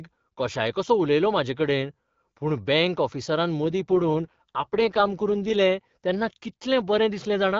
कशायकसो उलयलो म्हाजेकडेन, पूण बँक ऑफिसरान मदीं पडून आपणें काम करून दिलें तेन्ना कितलें बरें दिसलें जाणा.